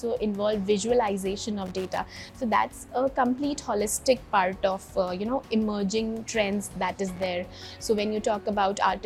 involves visualization of data. So that's a complete holistic part of uh, you know emerging trends that is there. So when you talk about